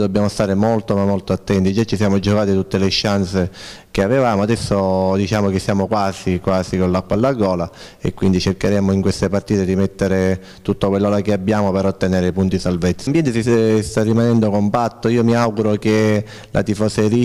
dobbiamo stare molto ma molto attenti già ci siamo giocati tutte le chance che avevamo adesso diciamo che siamo quasi quasi con l'acqua alla gola e quindi cercheremo in queste partite di mettere tutto quello che abbiamo per ottenere i punti salvezza l'ambiente si eh, sta rimanendo compatto io mi auguro che la